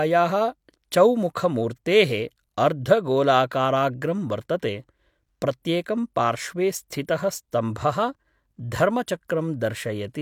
चौमुखमूर्तेः अर्धगोलाकाराग्रं वर्तते, प्रत्येकं पार्श्वे स्थितः स्तम्भः धर्मचक्रं दर्शयति